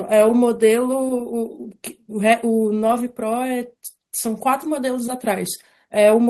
é o modelo. O, o, que- o, Re- o 9 Pro é, são quatro modelos atrás. É o